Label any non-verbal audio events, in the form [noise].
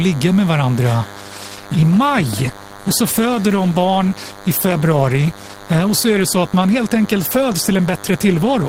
ligga med varandra i maj [laughs] Och så föder de barn i februari eh, och så är det så att man helt enkelt föds till en bättre tillvaro.